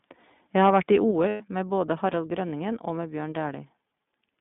Jeg har vært i OL med både Harald Grønningen og med Bjørn Dæhlie.